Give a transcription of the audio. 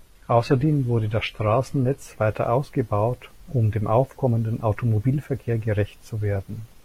Außerdem wurde das Straßennetz weiter ausgebaut, um dem aufkommenden Automobilverkehr gerecht zu werden.